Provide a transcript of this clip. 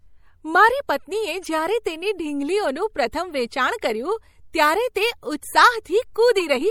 મારી પત્નીએ જ્યારે તેની ઢીંગલીઓનું પ્રથમ વેચાણ કર્યું, ત્યારે તે ઉત્સાહથી કૂદી રહી